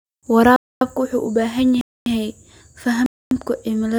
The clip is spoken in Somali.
Waraabka wuxuu u baahan yahay fahamka cimilada.